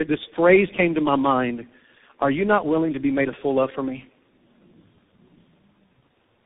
this phrase came to my mind Are you not willing to be made a fool of for me?